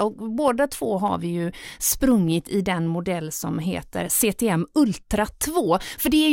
och båda två har vi ju sprungit i den modell som heter CTM Ultra 2. För det är